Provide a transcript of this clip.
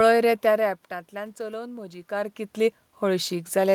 पळय रे त्या रेबटांतल्यान चलोवन म्हजी कार कितली हळशीक जाल्या